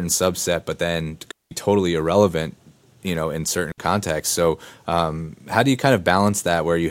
subset, but then could totally irrelevant, you know, in certain contexts. So um, how do you kind of balance that where you